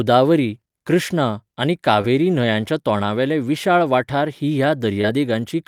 गोदावरी, कृष्णा आनी कावेरी न्हंयांच्या तोंडावेले विशाळ वाठार हीं ह्या दर्यादेगांचीं